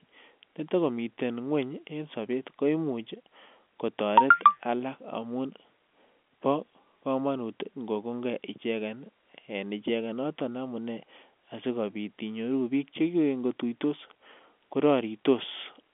netagumiten ngweny en sobet koimuch kotaret alak amun bo kamanut ingogonnge ichegen en ichegen. Noton amunee asigopit inyoru biik che kigoigeny kotuitos, koraritos